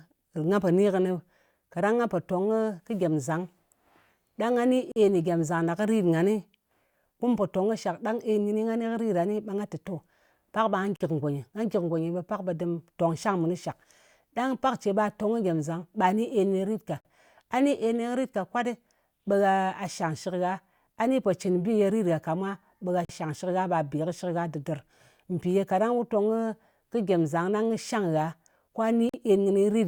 Ɓe nga po ni kɨnɨ. Kaɗang nga po tong kɨ gyem zang, ɗang nga ni en kɨ gyem zang ɗa kɨ rit ngan, kum po tong kɨ shak ɗang en kɨni nga ni kɨ rit ɗan, ɓe nga te to, pak ɓa gyik ngònyɨ. Nga gyik ngònyi pak ɓe dɨm tong shang mun kɨ shak. Ɗang pak ce ba tong kɨ gyem zang ɓa ni en kɨni rit ka. A ni en kɨni kɨ rit ka kwat, ɓe gha shàng shɨk gha. A ni po cɨn kɨ bi ye rit gha ka mwa, ɓe gha shangshɨk gha, ɓa be kɨ shɨk gha dɨdɨr. Mpi ye kaɗang wu tong kɨ gyem zang ɗang kɨ shang gha, kwa ni en kɨni rit